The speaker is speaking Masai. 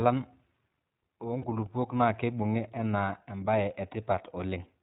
oo nkulupuok naa keibung'I anaa eba e etipat oleng